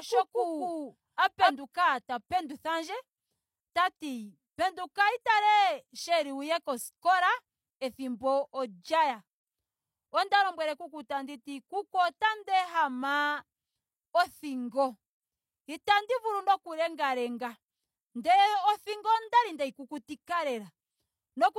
sho kuku a penduka ta penduthandje tati penduka utale sheeli wuye koskola ethimbo olyaya. onda lombwele kuku tandi ti kuku otandi ehama othingo. Itandi vulu noku lengalenga. Ndele othingo okwali ndeyi kukutika lela. Noku